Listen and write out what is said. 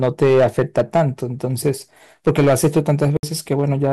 no te afecta tanto. Entonces, porque lo has hecho tantas veces que bueno, ya